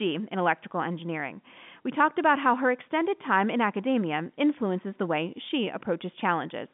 in electrical engineering. We talked about how her extended time in academia influences the way she approaches challenges.